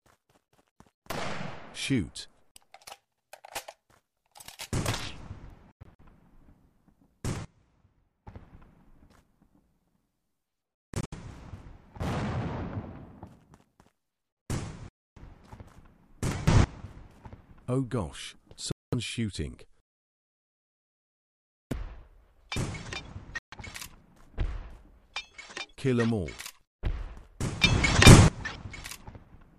shoot. Oh gosh, someone's shooting. Kill them all.